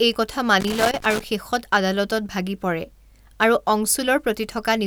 এই কথা মানি লয় আৰু শেষত আদালতত ভাগি পৰে আৰু অংশুলৰ প্ৰতি থকা